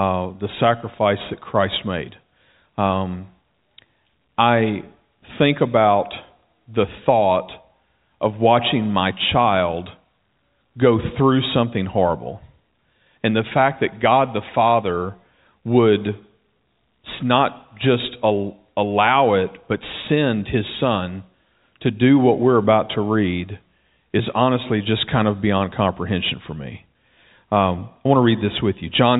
uh, the sacrifice that Christ made. Um, I think about the thought of watching my child go through something horrible, and the fact that God the Father would not just allow it, but send his son to do what we're about to read is honestly just kind of beyond comprehension for me. Um, I want to read this with you. John